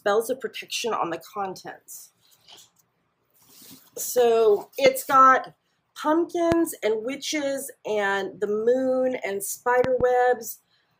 spells of protection on the contents. So it's got pumpkins and witches and the moon and spider webs